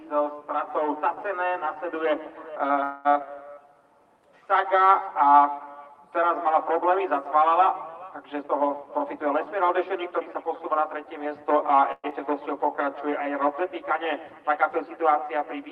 s stratou Tacené, nasleduje uh, Saga a teraz mala problémy, zacvalala, takže z toho profituje Lesmír Aldešení, ktorý sa posúva na tretie miesto a ešte dosťou pokračuje aj Rotve Takáto situácia pri